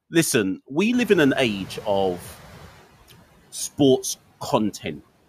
listen, we live in an age of sports content